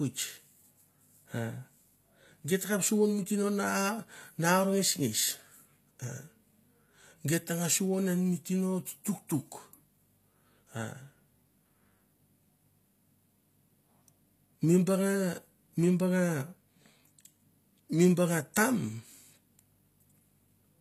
suvon ar ngesnges, geit tangas suvon an mi tino tuktuk ah mi banga mi banga mi banga tam